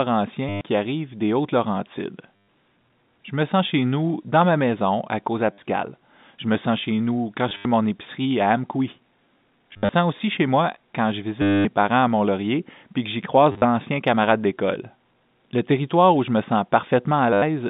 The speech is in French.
bas-laurentien qui arrive des Hautes-Laurentides. Je me sens chez nous dans ma maison à cause abscale. Je me sens chez nous quand je fais mon épicerie à Amqui. Je me sens aussi chez moi quand je visite mes parents à Mont-Laurier puis que j'y croise d'anciens camarades d'école. Le territoire où je me sens parfaitement à l'aise,